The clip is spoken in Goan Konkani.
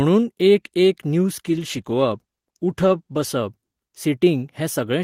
म्हुणून एक एक न्यू स्कील शिकोवप, उठप बसप, सिटींग हें सगळें